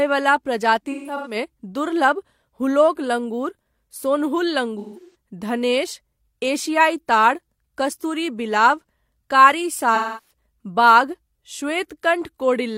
रहयवला प्रजाति सबमे दुर्लभ हुलॉक लङ्गूर, सोनहुल लङ्गूर, धनेश, एशियाइ ताड़, कस्तूरी बिलाव, कारी सारस, बाघ, श्वेतकण्ठ कौड़िल्ला,